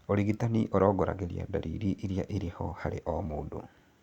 ũrigitani ũrongoragĩria ndariri irĩa irĩho harĩ o mũndũ